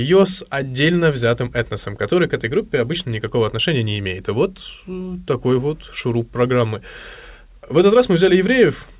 ее с отдельно взятым этносом, который к этой группе обычно никакого отношения не имеет. И вот э, такой вот шуруп программы. В этот раз мы взяли евреев